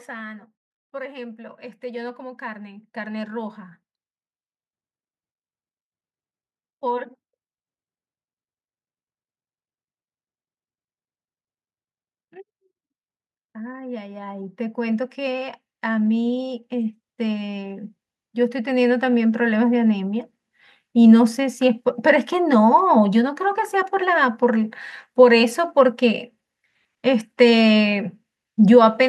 sano. Por ejemplo, este, yo no como carne, carne roja, Ay, ay, ay, te cuento que a mí, este, yo estoy teniendo también problemas de anemia y no sé si es, por- pero es que no, yo no creo que sea por la, por, por eso, porque, este, yo apenas